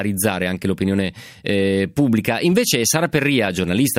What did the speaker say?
polarizzare anche l'opinione eh, pubblica. Invece Sara Perria, giornalista,